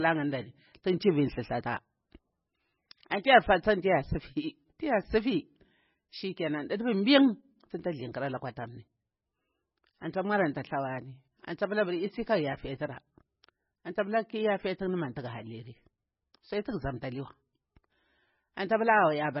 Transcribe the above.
yindani tun chivini thuthafa antu yar fassi fu yar, safi antu ta tsin karsalari ɓin antu tsa mauri antu ta thawa yani abur iya kara yafe tura ki yafetu inya mantu ga hallini sudi tuga zamtaliwa amtu tsa pula awo ya bara